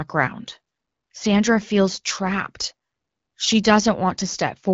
background. Sandra feels trapped. She doesn't want to step